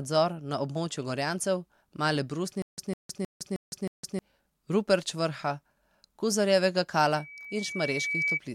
nadzor na območju Gorjancev, Male Brusnice, Ruperč vrha, Kuzarjevega Kala in Šmarjeških toplic.